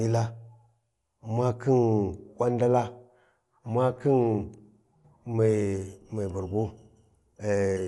Jamila, ma khin ƙwandala ma khin mai bargo